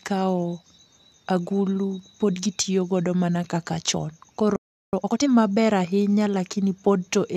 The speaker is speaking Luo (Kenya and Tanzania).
kawo agulu. Pod gitiyo godo mana kaka chon. Koro ok otim maber ahinya lakini pod to